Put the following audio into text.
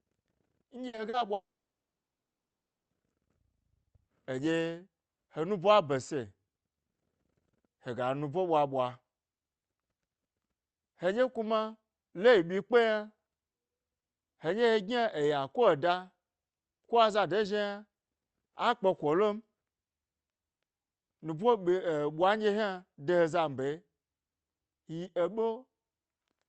nɗye hega ɓwa eɗye he nubo a ɓese, hega nubo ɓwa bwa, heɗye kuma le yi ɓyi kpe yna heɗye he gyna ėyya ko eda ko azado zhi'o yna a kpeko lo n nubo ɓi, ɓwa nɗye yna de he zambe yi eɓe